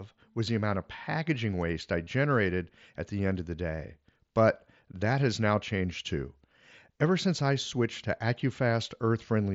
was the amount of packaging waste I generated at the end of the day. But that has now changed too. Ever since I switched to AccuFast earth friendly